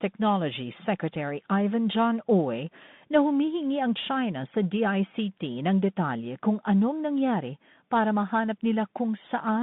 Technology Secretary Ivan John Owe na humihingi ang China sa DICT ng detalye kung anong nangyari para mahanap nila kung saan